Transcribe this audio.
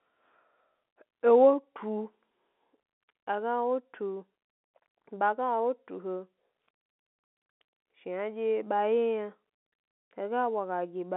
ewo tu, a ga 'wo tu ba ga wo tu he, shnandye ba ye yna he ga bwa ga gi